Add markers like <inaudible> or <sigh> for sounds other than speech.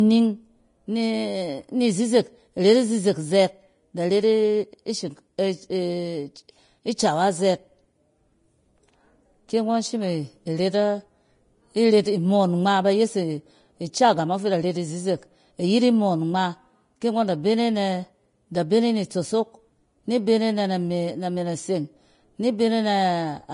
ning ni zizek, ret izizek zɛɛt da ret <hesitation> cawa zɛɛt. Ki ngↄn shim iret a-iret-imoon ngma ba yes e ica gam ↄng fi da ret ni zizek. I yet immon ngma. Ki ngↄn da bene nɛ, da bene ni itsosok, ni bene na name naseng ni bene na